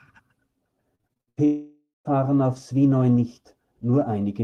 fahren auf Svínoy nicht, nur einige